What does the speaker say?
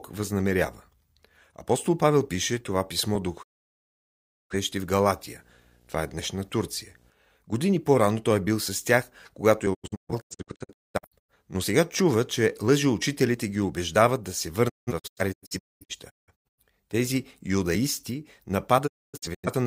възнамерява. Апостол Павел пише това писмо до живеещи в Галатия. Това е днешна Турция. Години по-рано той е бил с тях, когато е основал църквата там. Но сега чува, че лъжеучителите ги убеждават да се върнат в старите си пътища – тези юдаисти нападат сърцевината на